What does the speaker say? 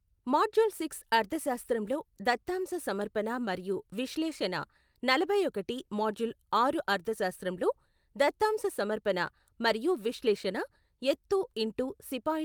module six అర్థశాస్త్రంలో దత్తాంశ సమర్పణ మరియు విశ్లేషణ నలభై ఒకటి మాడ్యూల్ ఆరు అర్థశాస్త్రంలో దత్తాంశ సమర్పణ మరియు విశ్లేషణ ఎత్తు ఇంటు సిపాయిల